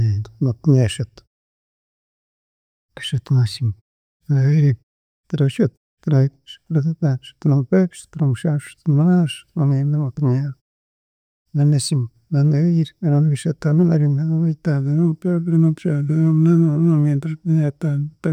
Makumyashatu, Ashatunakimwe, Ashatunabibiri, Ashatunabishatu, Ashatunabina, Ashatunabitaano, Ashatunamukaaga, Ashatunamushanju, Ashatunamunaana, Ashatunamwenda, Makumyana, Ananakimwe, Ananabiiri, Ananabishatu, Ananabina, Ananabitaano, Ananamukaaga, Ananamushanju, Ananamunaana, Ananamwenda, Makumyataano,